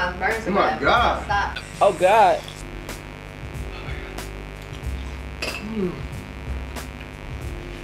my. burns. Oh my god. Stop. Oh god. Mm.